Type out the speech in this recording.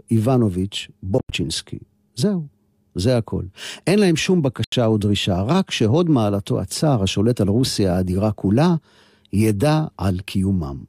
איבנוביץ' בופצ'ינסקי. זהו, זה הכל. אין להם שום בקשה או דרישה, רק שהוד מעלתו הצער השולט על רוסיה האדירה כולה, ידע על קיומם.